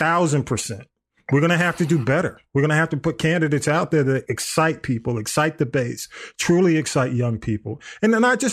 thousand percent. We're going to have to do better. We're going to have to put candidates out there that excite people, excite the base, truly excite young people. And not just